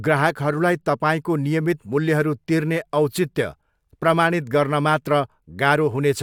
ग्राहकहरूलाई तपाईँको नियमित मूल्यहरू तिर्ने औचित्य प्रमाणित गर्न मात्र गाह्रो हुनेछ।